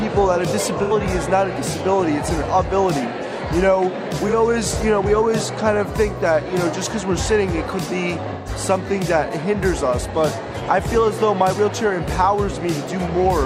people that a disability is not a disability, it's an ability. You know, we always, you know, we always kind of think that, you know, just because we're sitting, it could be something that hinders us. But I feel as though my wheelchair empowers me to do more.